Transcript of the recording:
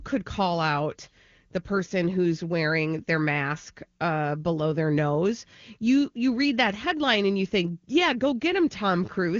could call out the person who's wearing their mask uh, below their nose. You you read that headline and you think, yeah, go get him, Tom Cruise.